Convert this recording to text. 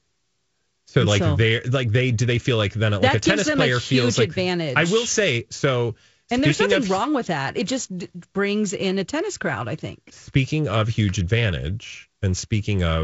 So like so, they like they do they feel like then like a tennis player a feels like advantage. I will say so. And there's nothing of, wrong with that. It just brings in a tennis crowd, I think. Speaking of huge advantage, and speaking